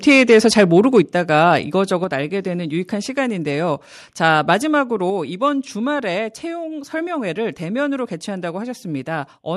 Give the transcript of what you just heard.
MT에 a 대해서 잘 모르고 있다가 이거저것 알게 되는 유익한 시간인데요. 자, 마지막으로 이번 주말에 채용 설명회를 대면으로 개최한다고 하셨습니다.